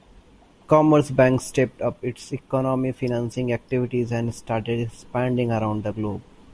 Commerzbank stepped up its economic financing activities and started expanding around the globe.